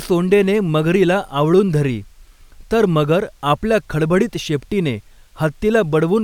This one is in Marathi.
सोंडेने मगरीला आवळून धरी, तर मगर आपल्या खडबडीत शेपटीने हत्तीला बडवून